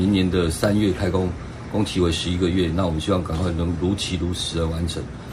明年的三月开工，工期为十一个月。那我们希望赶快能如期如实的完成，